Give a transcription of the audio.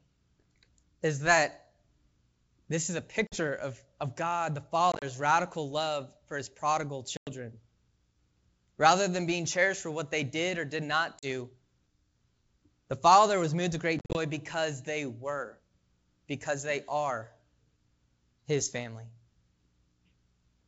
is that this is a picture of, of God the Father's radical love for his prodigal children. Rather than being cherished for what they did or did not do, the Father was moved to great joy because they were, because they are his family.